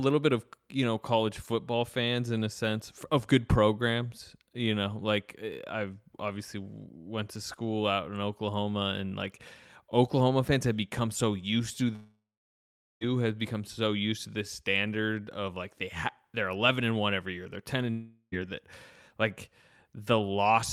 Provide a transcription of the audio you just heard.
little bit of you know college football fans in a sense of good programs. You know, like eh, I've obviously went to school out in Oklahoma, and like Oklahoma fans have become so used to OU has become so used to this standard of like they ha- they're eleven and one every year, they're ten and year. That like the losses